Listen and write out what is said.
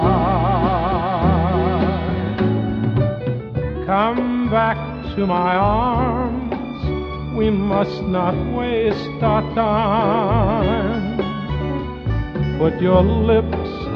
to my arms. We must not waste our time. Put your lips